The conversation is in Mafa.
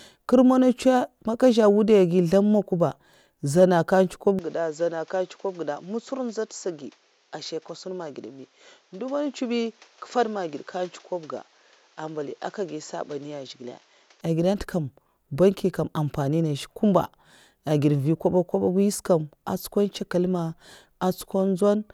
Kèr' mana nchèu'man kè'zè' wudai'è gi' nzlèm, makw' ba zana nkè nchèu kwob dè, zana nka nchèu kwob ga mu'ntsur'nzad tè sgi' asai nkè sun ma gèd bi'ndo man nchèu bi ka fan ma gèd kè nchèu kwob ga aka nga gana mbali aka gi sabani a zhigilè. mbali agidè ntè kam banki kam amfani nènga zhè kumba. èngidè mvi kwoba mwi skam a nchukwad èn ntsakalma ambali ska'a'tsko tsawn